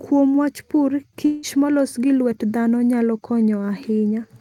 Kuom wach pur, kich molos gi luet dhano nyalo konyo ahinya.